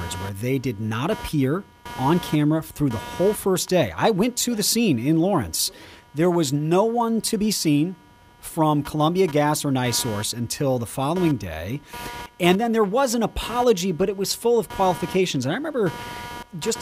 where they did not appear on camera through the whole first day. I went to the scene in Lawrence. There was no one to be seen from Columbia Gas or NiSource until the following day. And then there was an apology, but it was full of qualifications. And I remember just